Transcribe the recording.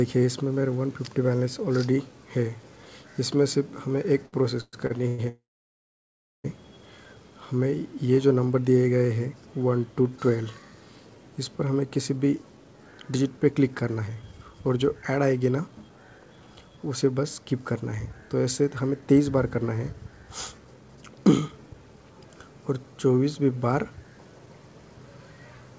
देखिए इसमें मेरा 150 बैलेंस ऑलरेडी है इसमें सिर्फ हमें एक प्रोसेस करनी है हमें ये जो नंबर दिए गए हैं वन टू ट्वेल्व इस पर हमें किसी भी डिजिट पे क्लिक करना है और जो ऐड आएगी ना उसे बस स्किप करना है तो ऐसे तो हमें तेईस बार करना है और चौबीस भी बार